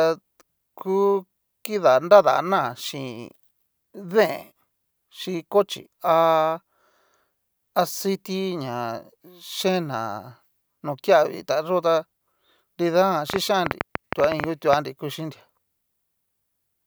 ku kida nradana xín deen xhi cochi a aciti ña yen na ño kiavita yó ta nridajan chixan'nri ta ni kutuanri kuxhinria.